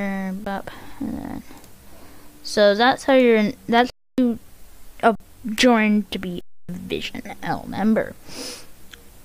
Bop, so, that's how you're in, that's you uh, join to be Division L member.